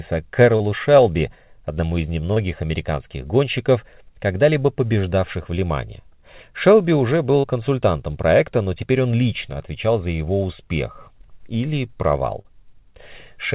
Кэролу Шелби, одному из немногих американских гонщиков, когда-либо побеждавших в Лимане. Шелби уже был консультантом проекта, но теперь он лично отвечал за его успех или провал.